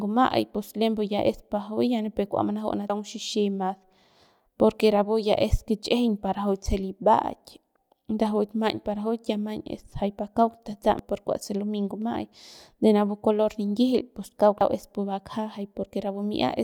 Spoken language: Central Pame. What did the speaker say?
ngumai pues ya lem pa juy ya nipep pa kua manaju nataung xixi mas porque rapu ya es kichꞌijiñ pa rajuik se li ba'aik rajuik maiñ pa rajuik ya es jay pa kauk tatsam par kua se lumey nguma'ai de napu color ninyijil pus kauk es pu bakja porqu rapu mi'ia